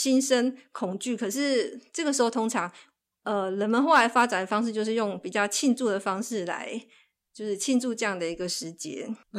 心生恐惧。可是这个时候，通常呃，人们后来发展方式就是用比较庆祝的方式来，就是庆祝这样的一个时节。那